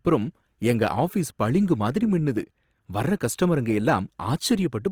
எங்க ஆஃபீஸ் பளிங்கு மாதிரி மின்னுது. வர கஸ்டமருங்க எல்லாம் ஆச்சரியப்பட்டு